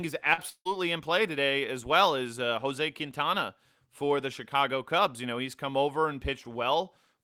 is absolutely in play today as well, is uh, Jose Quintana for the Chicago Cubs. You know, he's come over and pitched well